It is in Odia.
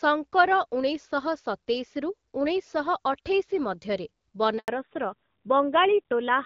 ଶଙ୍କର ଉଣେଇଶଶହ ସତେଇଶରୁ ଉଣେଇଶଶହ ଅଠେଇଶ ମଧ୍ୟରେ ବନାରସ୍‌ର ବଙ୍ଗାଳୀଟୋଲା